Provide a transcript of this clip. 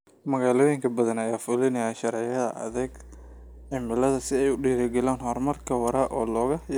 Magaalooyin badan ayaa fulinaya sharciyada aagagga cimilada si ay u dhiirigeliyaan horumar waara oo loo